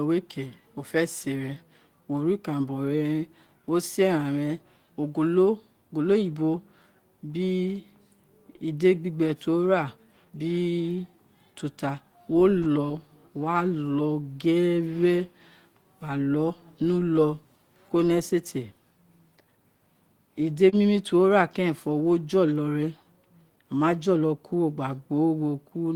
we ke wo fe̱ sē wo rẹ ikanranbo we re wo se ẹran re ogolo ogolo yilo biri ble gbigbe ti wo ra biru ututa wo lo gerere gba lo ni ubo gba ko ni esete ide mime ti wo ra ke ronfe wo jolo ren wo ma jo̱lọ kure gba gba orighe